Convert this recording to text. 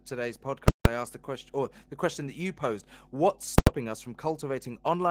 today's podcast, I asked the question or the question that you posed: What's stopping us from cultivating online